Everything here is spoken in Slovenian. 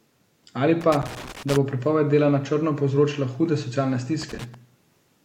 Ali pa, da bo prepoved dela na črno povzročila hude socialne stiske?